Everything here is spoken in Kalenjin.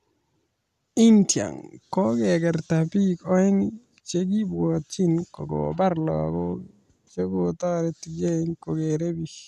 India :kokekerta biik oeng che Kibwatjin kokobar lagok che 'kotoretgei kokere biik'